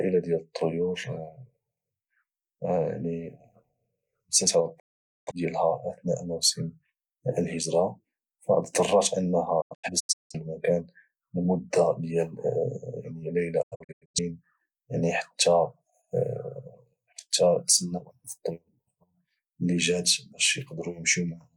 عائلة ديال الطيور نسات على ديالها اثناء موسم ديال الهجرة فضطرات انها تحبس فواحد المكان لمدة ديال ليلة او ليلتين يعني حتى تسناو واحد الطيور اخرى اللي جات باش يقدرو يمشيو معهم